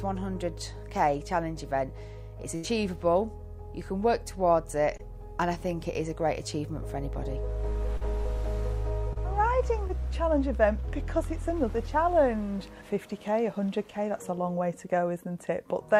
100k challenge event, it's achievable, you can work towards it, and I think it is a great achievement for anybody. Riding the challenge event because it's another challenge. 50k, 100k, that's a long way to go, isn't it? But